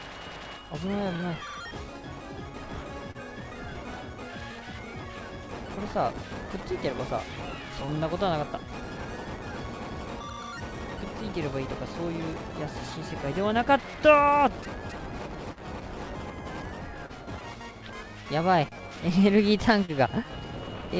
危ない危ないさくっついてればさそんなことはなかったくっついてればいいとかそういう優しい世界ではなかったやばいエネルギータンクがエ